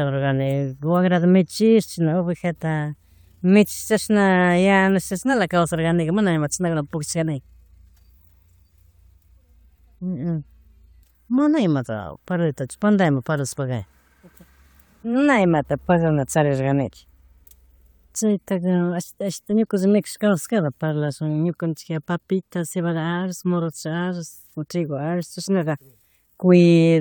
yayarugani guagrata michish chishna oveja ta michish, chashna yanush chashnala kawsarkanika mana ima chishnakunaka pukllashkanika. mana imata parlanitach panda ima parlashpaka, na imata parlanata chariganika. Chaytaka ashita, ashita nukanchik mikushpa kawsakala parlashun ñukanchik papitas, cebada arroz, morocho arroz, trigo arroz, chishnata cuy